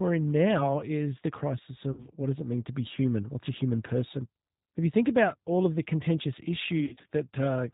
we're in now is the crisis of what does it mean to be human? What's a human person? If you think about all of the contentious issues that uh,